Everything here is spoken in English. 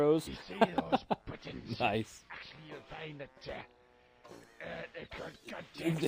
crows. nice. Uh, uh, they're